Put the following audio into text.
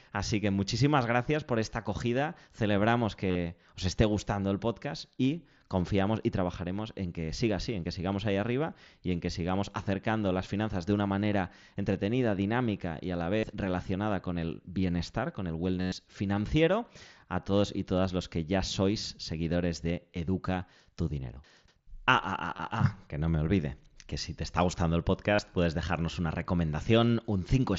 Así que muchísimas gracias por esta acogida. Celebramos que os esté gustando el podcast y confiamos y trabajaremos en que siga así, en que sigamos ahí arriba y en que sigamos acercando las finanzas de una manera entretenida, dinámica y a la vez relacionada con el bienestar, con el wellness financiero a todos y todas los que ya sois seguidores de Educa tu Dinero. Ah, ah, ah, ah, ah que no me olvide que si te está gustando el podcast puedes dejarnos una recomendación, un 5